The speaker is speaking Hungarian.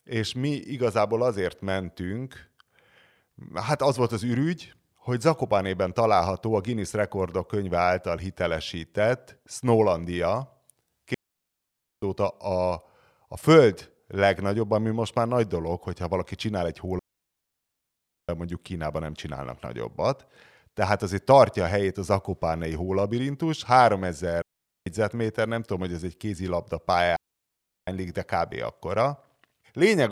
és mi igazából azért mentünk, hát az volt az ürügy, hogy Zakopanében található a Guinness Rekordok könyve által hitelesített Snowlandia óta a, a Föld legnagyobb, ami most már nagy dolog, hogyha valaki csinál egy hólabirintust, mondjuk Kínában nem csinálnak nagyobbat. Tehát azért tartja a helyét az akopánei hólabirintus, 3000 négyzetméter, nem tudom, hogy ez egy kézilabda pályához aránylik, de kb. akkora. Lényeg